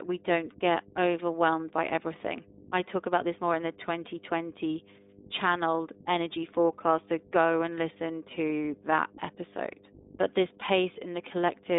we don't get overwhelmed by everything I talk about this more in the 2020 channeled energy forecast. So go and listen to that episode. But this pace in the collective